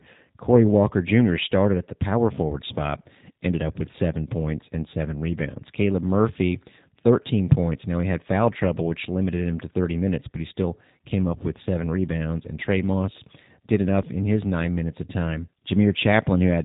Corey Walker Jr. started at the power forward spot, ended up with seven points and seven rebounds. Caleb Murphy 13 points. Now he had foul trouble, which limited him to 30 minutes, but he still came up with seven rebounds. And Trey Moss did enough in his nine minutes of time. Jamir Chaplin, who had